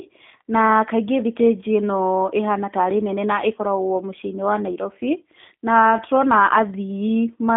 na kaingĩ thitĩnji ĩno ĩhata taarĩ nene na ĩkoragwo mũciĩ-inĩ wa Nairobi. Na tũrona athii